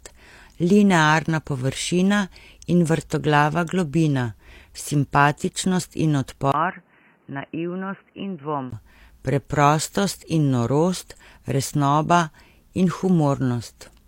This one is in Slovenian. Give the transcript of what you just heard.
linearna površina in vrtoglava globina, simpatičnost in odpor, naivnost in dvom, preprostost in norost, resnoba in humornost.